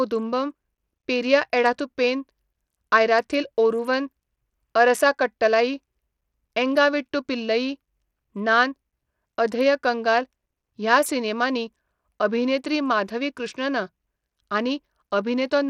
कुदुंबम, पेरिया एडाथू पेन, आयराथिल ओरुवन, अरसा कट्टलाई, एंगा वीट्टू पिल्लई, नान, अधेय कंगाल ह्या सिनेमांनी अभिनेत्री माधवी कृष्णना आनी अभिनेतो